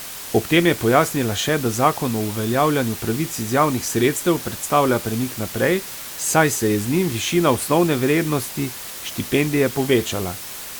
Ob tem je pojasnila še, da zakon o uveljavljanju pravic iz javnih sredstev predstavlja premik naprej, saj se je z njim višina osnovne vrednosti štipendije povečala.